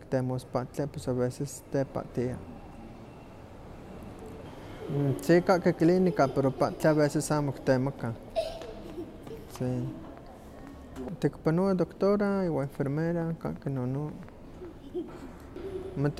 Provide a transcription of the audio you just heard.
sekitemos pahtli, pues a veces tepahtia. Sí kahki clínica pero pahtli a veces amo kitemakah, sí. Tikipanowa doctroa iwa enfermera kahki nono. Mati